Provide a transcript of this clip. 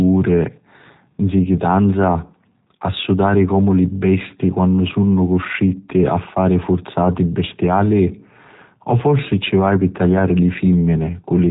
uri nsichitanza, a sudari comu li besti quannu sunnu custritti a fari furzati bistiali. O forsi ci vai pi taliari li fimmini cu li